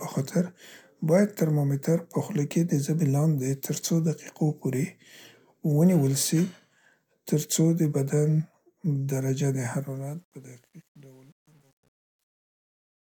په خاطر باید ترمامیتر په خوله کې د زبې لاندې تر څو دقیقو پورې ونیول سي تر څو د بدن درجه د حرارت په دقیق ډول اندازه کړل سي، کړلی سي.